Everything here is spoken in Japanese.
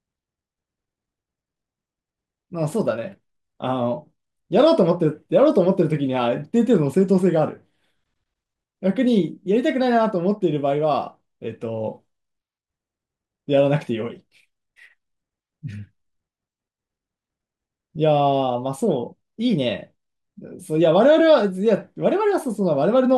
まあ、そうだね。あの、やろうと思ってる、やろうと思ってる時には、ある程度の正当性がある。逆に、やりたくないなと思っている場合は、えっと、やらなくてよい。いやー、まあそう、いいね。そう、いや、我々は、いや、我々はそう、その我々